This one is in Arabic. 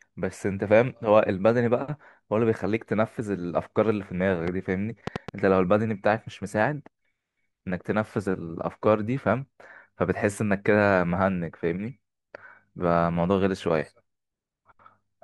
بس أنت فاهم هو البدني بقى هو اللي بيخليك تنفذ الأفكار اللي في دماغك دي فاهمني أنت لو البدني بتاعك مش مساعد إنك تنفذ الأفكار دي فاهم فبتحس إنك كده مهنج فاهمني بقى الموضوع غلس شويه